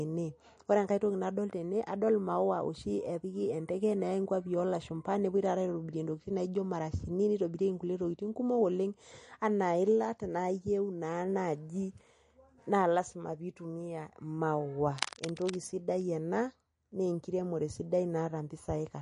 ene. Ore engai toki nadol tene adol imaua oshi epiki enteke neyai nkuapi oolashumba nepuoi tata aitobirie ntokitin naijo marashini neitobirieki nkulie tokitin nkumok oleng' anaa ilat naayeu naa naji naa  lasima piitumia maua. Entoki sidai ena neenkiremore sidai naata mpisai